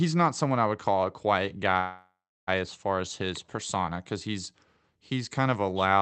he's not someone I would call a quiet guy as far as his persona because he's he's kind of a loud,